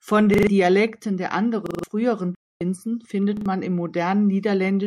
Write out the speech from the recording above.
Von den Dialekten der anderen früheren Provinzen findet man im modernen Niederländisch